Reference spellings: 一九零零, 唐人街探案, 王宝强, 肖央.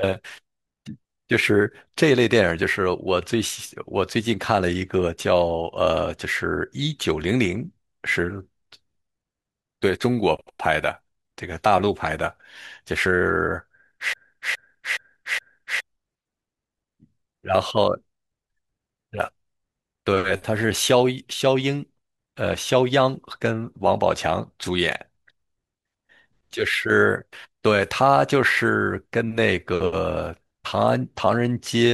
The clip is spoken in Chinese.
就是这一类电影。就是我最喜我最近看了一个叫呃，就是一九零零，是对中国拍的，这个大陆拍的，就是是然后对，他是肖一肖英，呃，肖央跟王宝强主演，就是对他就是跟那个《唐安唐人街